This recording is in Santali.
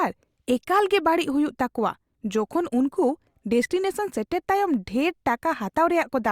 ᱮᱠᱟᱞᱜᱮ ᱵᱟᱹᱲᱤᱡ ᱦᱩᱩᱭᱜ ᱛᱟᱠᱚᱣᱟ ᱡᱚᱠᱷᱚᱱ ᱩᱱᱠᱩ ᱰᱮᱥᱴᱤᱱᱮᱥᱚᱱ ᱥᱮᱴᱮᱨ ᱛᱟᱭᱚᱢ ᱰᱷᱮᱨ ᱴᱟᱠᱟ ᱦᱟᱛᱟᱣ ᱨᱮᱭᱟᱜ ᱠᱚ